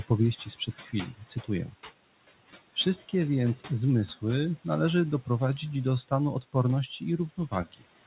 opowieści sprzed chwili. Cytuję. Wszystkie więc zmysły należy doprowadzić do stanu odporności i równowagi.